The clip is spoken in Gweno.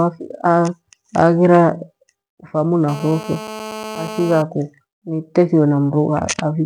haghira ufahamu navyo fo ishigha ku atethiwe na mru afikie